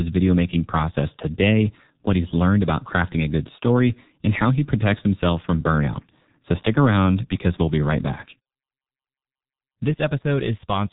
his video making process today, what he's learned about crafting a good story, and how he protects himself from burnout. So stick around because we'll be right back. This episode is sponsored